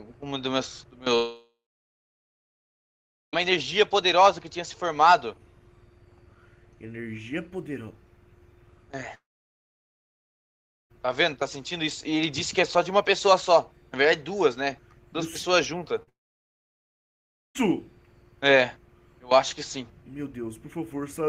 alguma dos meus, dos meus numa energia poderosa que tinha se formado. Energia poderosa? É. Tá vendo? Tá sentindo isso? E ele disse que é só de uma pessoa só. Na verdade, duas, né? Duas pessoas juntas. isso? É, eu acho que sim. Meu Deus, por favor,